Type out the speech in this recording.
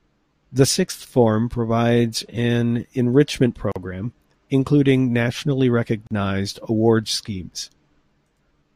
The Sixth Form provides an enrichment programme, including nationally-recognised award schemes.